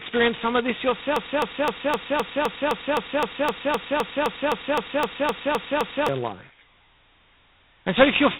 experienced some of this yourself. their life. And so, if you're